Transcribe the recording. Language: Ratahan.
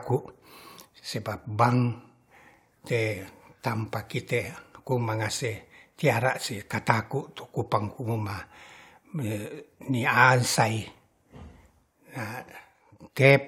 sebab bank te tampa kite komangase tiara si pataku tu kupang kuma miasai tep